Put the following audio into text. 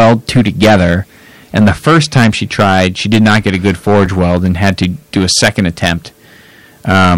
two together, and the first time she tried, she did not get a good forge weld and had to do a second attempt. Um,